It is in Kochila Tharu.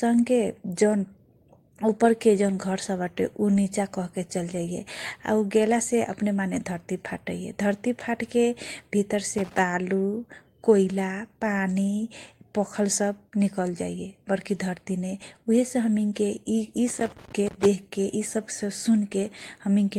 औसनके उपरके घरसब बाटे, ऊ सब भि निच्चा कहके चल जाइए आ ऊ गेल्लासे अपने माने धर्ती फाटैए । धर्ती फाटके भित्ररसे बालु, कोइला, पानी, पखल सब निकलैए, बर्की धर्ती ने यिहेसे हमीनके यि सब के देखके, यि सब सुन्नके हमीनके